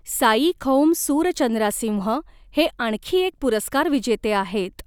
साइखौमसुरचंद्रासिंह हे आणखी एक पुरस्कार विजेते आहेत.